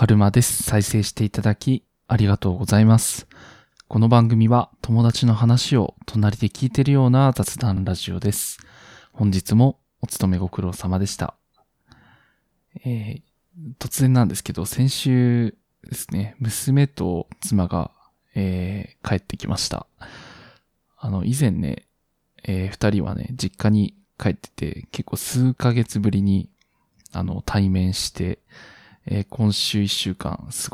ルマです。再生していただきありがとうございます。この番組は友達の話を隣で聞いてるような雑談ラジオです。本日もお勤めご苦労様でした。えー、突然なんですけど、先週ですね、娘と妻が、えー、帰ってきました。あの、以前ね、えー、二人はね、実家に帰ってて、結構数ヶ月ぶりに、あの、対面して、えー、今週1週間過